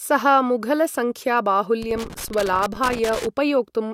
सः मुघलसंख्याबाहुल्यं स्वलाभाय उपयोक्तुं